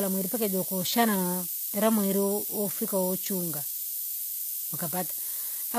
mweri mpaka jokushana na ila mweri wo- wofika uchunga, ukapta.